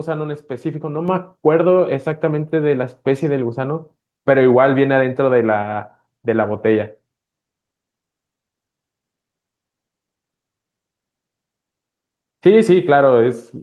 gusano en específico, no me acuerdo exactamente de la especie del gusano, pero igual viene adentro de la, de la botella. Sí, sí, claro, es,